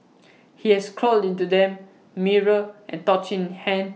he has crawled into them mirror and torch in hand